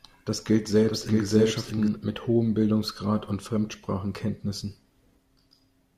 Das gilt selbst in Gesellschaften mit hohem Bildungsgrad und Fremdsprachenkenntnissen.